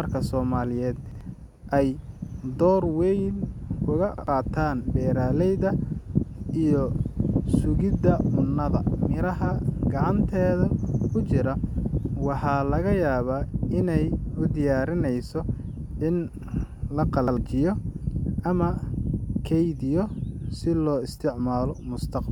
Soomaaliyeed ay door weyn uga qaataan beeraleyda iyo sugidda cunnada. Miraha gacanteeda ku jira waxaa laga yaabaa inay u diyaarinayso in la qalajiyo ama la keydiyo si loo isticmaalo